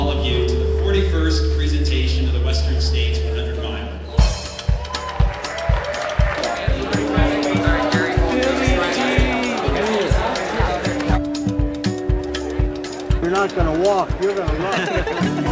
luck. You're out of luck.